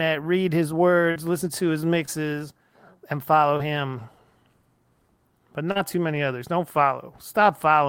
read his words, listen to his mixes, and follow him but not too many others. Don't follow. Stop following.